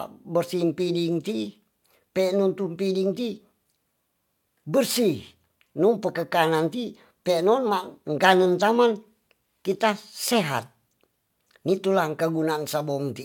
bersi piding ti pe nun tu piding ti bersi. wo pakekanan ti peenon ma kangen taman kita sehat ni tulang kegunaan sabong ti.